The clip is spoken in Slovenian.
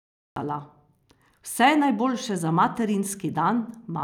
zapisala: "Vse najboljše za materinski dan,